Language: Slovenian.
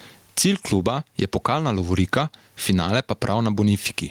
Cilj kluba je pokalna lovorika, finale pa prav na Bonifiki.